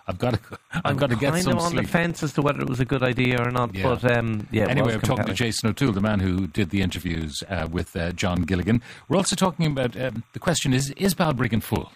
"I've got to, I've got to get some sleep." Kind of on the fence as to whether it was a good idea or not. Yeah. But um, yeah. Anyway, I'm talking to Jason O'Toole, the man who did the interviews uh, with uh, John Gilligan. We're also talking about um, the question: Is is Balbriggan full?